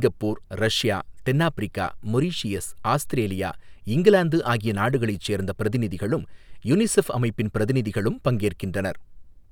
Singapore, Russia, தென்னாஃப்பிரிக்கா, Mauritius, Australia, England ஆகிய நாடுகளைச் சேர்ந்த பிரதிநிதிகளும், யுனிஃசெப் அமைப்பின் பிரதிநிதிகளும் பங்கேற்கின்றனர்.